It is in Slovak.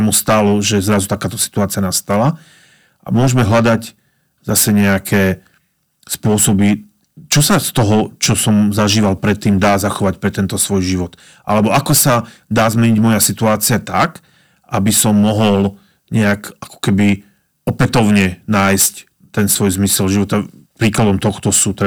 mu stalo, že zrazu takáto situácia nastala a môžeme hľadať zase nejaké spôsoby, čo sa z toho, čo som zažíval predtým, dá zachovať pre tento svoj život. Alebo ako sa dá zmeniť moja situácia tak, aby som mohol nejak ako keby opätovne nájsť ten svoj zmysel života. Príkladom tohto sú